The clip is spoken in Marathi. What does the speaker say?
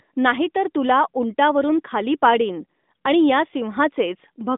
नाहीतर तुला उंटावरुन खाली पाडीन आणि या सिंहाचेच